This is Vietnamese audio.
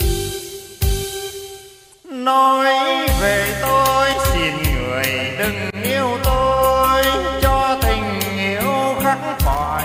nói về tôi xin người đừng